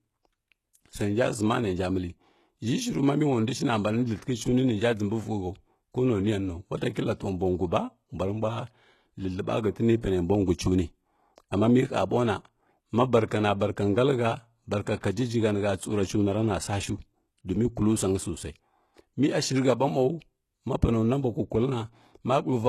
swai nja ʒəma nənja məlli ʒhi shiryo ma mi wa ndwa mbani dəghənti cuni nənja dsəmbo vəghao ko na nwi yannaw watakilla nto mbw ghəu bo mbwa rə mbwa dləlləba hətəni pa nə mbwa ghəu cuni amma mi ha ɓaw na ma barka na barka ngacəha bako kagigi ha nə ha tsəu re cuna ra na swa shəu domin kullə swa nə sosai mi a shiri ha ɓa mau ma pana nwa mbwa kukuli na ma bəghəva